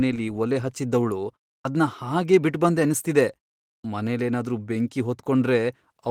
ಮನೆಲಿ ಒಲೆ ಹಚ್ಚಿದ್ದವ್ಳು ಅದ್ನ ಹಾಗೇ ಬಿಟ್ಬಂದೆ ಅನ್ಸ್ತಿದೆ. ಮನೆಲೇನಾದ್ರೂ ಬೆಂಕಿ ಹೊತ್ಕೊಂಡ್ರೆ